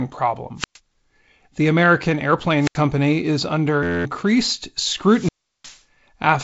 problem. The American Airplane Company is under increased scrutiny